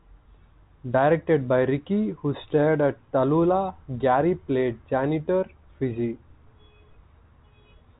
Directed by Rikki who starred as Talula, Gary played janitor Fizzy.